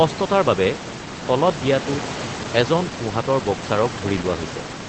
স্পষ্টতাৰ বাবে তলত দিয়াটোত এজন সোঁহাতৰ বক্সাৰক ধৰি লোৱা হৈছে।